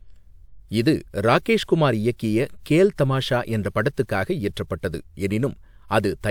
இது ராகேஷ் குமார் இயக்கிய கேல் தமாஷா என்ற படத்துக்காக இயற்றப்பட்டது, எனினும் அது